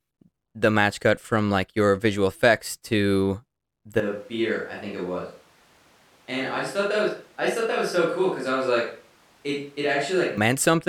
the match cut from like your visual effects to the beer, I think it was. And I just thought that was I just thought that was so cool because I was like, it it actually like meant something.